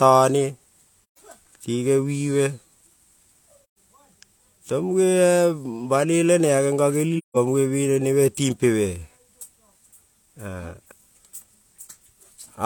anone tine wive mune, banoi lene aneno nel ko mune benene me timpea e